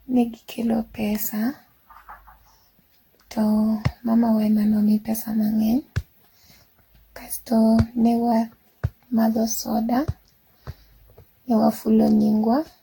Negikelo pesa, to mamawa ema nomi pesa mang'eny, kasto ne wamadho soda, newafulo nyingwa,